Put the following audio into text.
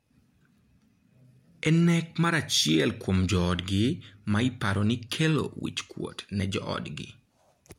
En nek mar achiel kuom joodgi ma iparo ni kelo wichkuot ne joodgi.